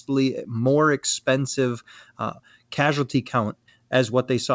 more expensive uh, casualty count as what they saw